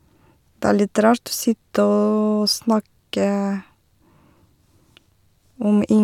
Det er litt rart å sitte og snakke om